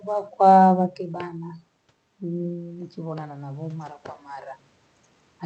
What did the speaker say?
vakwa vake bana nichivonana navo mara kwa mara,